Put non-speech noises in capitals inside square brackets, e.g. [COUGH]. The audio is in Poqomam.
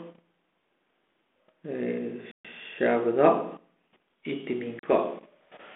[HESITATION] xaab'ado' y timiinko' [NOISE]